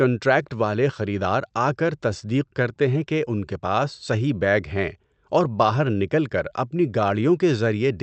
contract والے خریدار آکر تصدیق کرتے ہیں کہ ان کے پاس صحیح بیگ ہیں اور باہر نکل کر اپنی گاڑیوں کے ذریعے